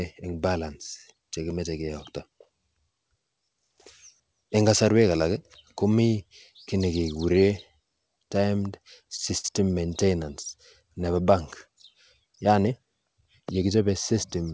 eng balance chekimeche koyokto eng kasarweke alak komii kiy nekekure timed system maintenance nebo bank yaani yekichobe system